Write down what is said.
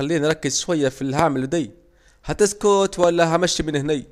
خليني اركز شوية في الي هعمله ديه، هتسكووت ولا همشي من اهنيه